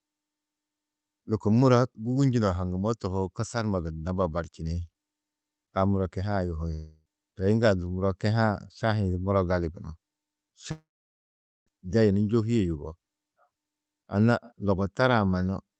lôko muro gûgunjinã haŋumó tohoo kusar numa gunna babar čini. A muro kehe-ã yohi, toi yiŋgaldu muro kehe-ã šahi-ĩ di muro gali gunú, de yunu njohîe yugó. Anna logotora-ã mannu